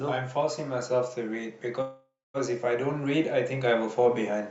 I'm forcing myself to read because If i don't read I think I will fall behind